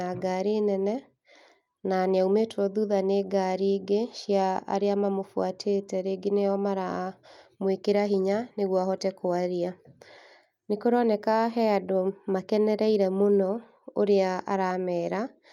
ngari nene, na nĩaũmĩtwo thũtha nĩ ngari ingĩ, cia arĩa mamũ fuata rĩngĩ nĩo maramwĩkĩra hinya nĩguo ahote kwarĩa. Nĩ kũronekana kwĩna andũ makenereire mũno ũrĩa aramera